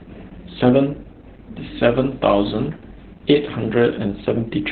seven seven thousand eight hundred and seventy